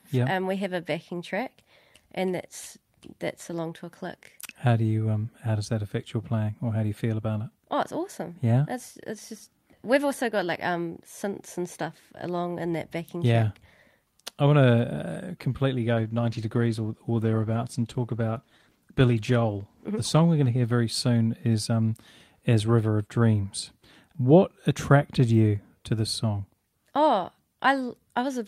yep. and we have a backing track, and that's that's along to a click. How do you um how does that affect your playing or how do you feel about it? Oh, it's awesome. Yeah. It's it's just we've also got like um synths and stuff along in that backing yeah. track. I want to uh, completely go 90 degrees or, or thereabouts and talk about Billy Joel. Mm-hmm. The song we're going to hear very soon is um is River of Dreams. What attracted you to this song? Oh, I I was